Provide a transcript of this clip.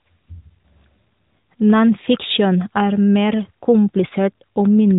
"Non-Fiction" er mer komplisert og